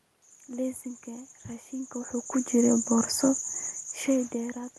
Liiska raashinkayga waxa ku jira boos shay dheeraad